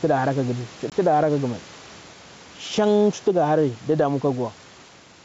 dahara kaghuni, so ɗiti dahara kagmai. Shang sutu ga harari da damu kagwa